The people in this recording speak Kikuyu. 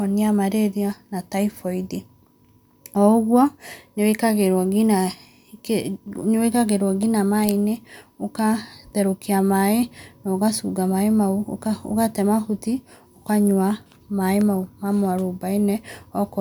malaria na typhoid. O ũguo, nĩ wĩkagĩrwo nĩ wĩkagĩrwo nginya maaĩ-inĩ, ũkatherũkia maaĩ na ũgacunga maaĩ mau, ũgate mahuti, ũkanyua maaĩ mau ma mũarobaine okorwo